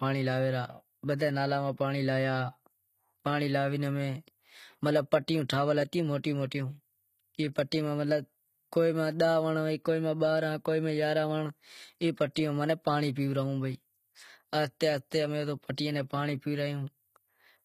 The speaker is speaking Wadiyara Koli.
بدہا نالا ماں پانڑی لاواں رہا، پٹیوں ٹھاول ہتیوں کوئی ماں ڈاہ ونڑ ہوئیں کوئی میں پندرینہں تو وڑی پٹیوں میں